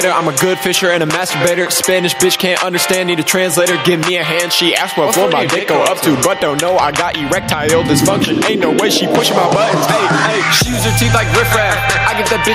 I'm a good fisher and a masturbator. Spanish bitch can't understand, need a translator. Give me a hand. She asked what floor my dick go up to, but don't know I got erectile dysfunction. Ain't no way she pushing my buttons. Hey, hey, she use her teeth like Riff Raff. I give that bitch